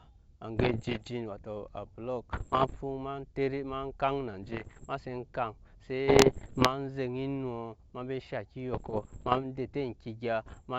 aŋge jin ejin wato á blok ma fu ma tere ma kaŋ a nje ma se kaŋ se ma zeŋa enuɔ ma ben ba shaki eyɔkɔ ma dente eŋke egya ma